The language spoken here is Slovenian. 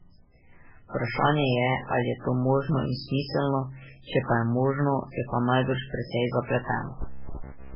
Vprašanje je, ali je to možno in smiselno, če pa je možno, je pa najbrž precej zapleteno.